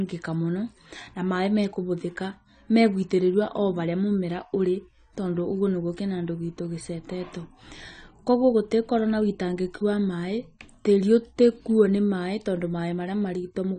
mũno, na maĩ megũitĩrĩrua o barĩa mũmera ũrĩ, tondũ ũguo nĩguo kĩnandũ giitũ gĩcetetwo, koguo gũtĩgũkorwo na ũitangĩku wa maĩ, tĩĩrĩ ũtĩkuuo nĩ maĩ, tondũ maĩ marĩa marito